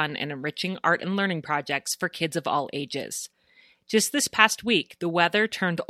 and enriching art and learning projects for kids of all ages. Just this past week, the weather turned